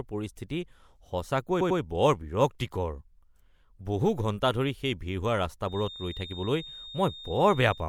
পৰিস্থিতি সঁচাকৈ বৰ বিৰক্তিকৰ। বহু ঘণ্টা ধৰি সেই ভিৰ হোৱা ৰাস্তাবোৰত ৰৈ থাকিবলৈ মই বৰ বেয়া